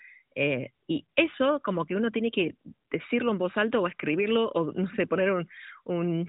Eh, y eso como que uno tiene que decirlo en voz alta o escribirlo o no sé, poner un,